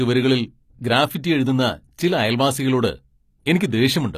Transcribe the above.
ചുവരുകളിൽ ഗ്രാഫിറ്റി എഴുതുന്ന ചില അയൽവാസികളോട് എനിക്ക് ദേഷ്യമുണ്ട്.